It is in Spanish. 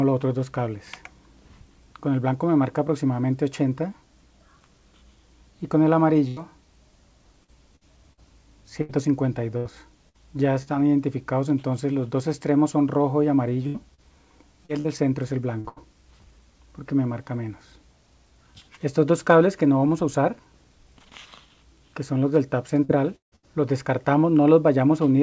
los otros dos cables. Con el blanco me marca aproximadamente 80 y con el amarillo 152. Ya están identificados entonces los dos extremos son rojo y amarillo y el del centro es el blanco porque me marca menos. Estos dos cables que no vamos a usar que son los del TAP central, los descartamos, no los vayamos a unir